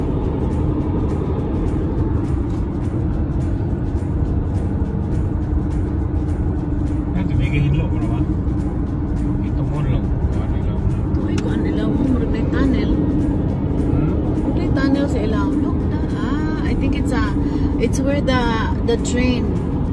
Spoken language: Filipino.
where the the train